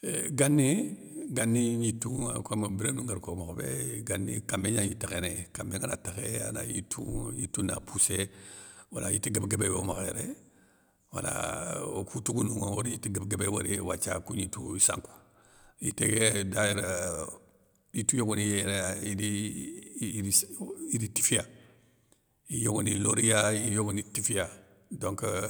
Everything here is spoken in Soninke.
gani gani gnitounŋa kom birénou nguér ko mokhobé gani kamé gnagni tékhéné, kamé ngana tékhé ana yitou, yitou na poussé ona, wala yite guéb guébé yo makha yéré, wala okou tougounŋa or yite guéb guébé wori wathia koun gnitou i sankou, yité ké dayeur, yitou yogoniye yéré ahh idi idi tifiya, iyogoni loriya, iyogoni tifiya, donc